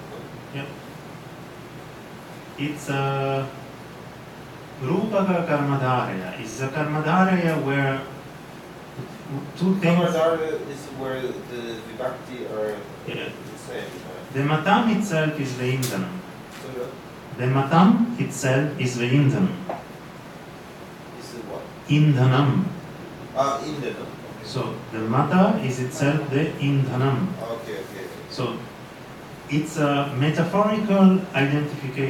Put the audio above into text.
it's a Rupaka Karmadharaya. It's a Karmadharaya where two things. Karmadharaya is where the Vibhakti are yeah. the same. Right? The Matam itself is the Indhanam. The Matam itself is the Indhanam. Is the what? Indhanam. Ah, Indhanam. Okay. So the Mata is itself the Indhanam. okay, okay. So it's a metaphorical identification